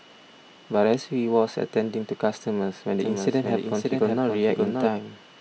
but as he was attending to customers when the incident happened he could not react in time